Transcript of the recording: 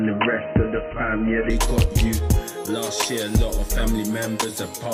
the rest of the fam, yeah, they got you. Last year, a lot of family members have